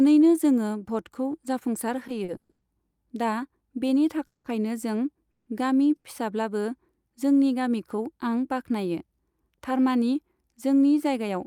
गोजोनैनो जोङो भ'टखौ जाफुंसारहोयो। दा बेनि थाखायनो जों गामि फिसाब्लाबो जोंनि गामिखौ आं बाखनायो। थारमानि जोंनि जायगायाव